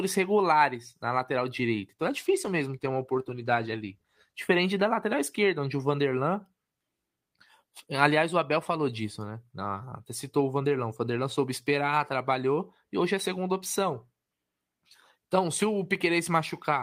regulares na lateral direita. Então é difícil mesmo ter uma oportunidade ali. Diferente da lateral esquerda, onde o Vanderlan. Aliás, o Abel falou disso, né? Ah, até citou o Vanderlan. O Vanderlan soube esperar, trabalhou e hoje é a segunda opção. Então, se o Piquerez se machucar,